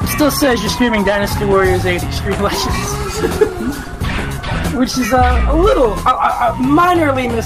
it still says you're streaming Dynasty Warriors 8 Extreme Legends. which is uh, a little, uh, minorly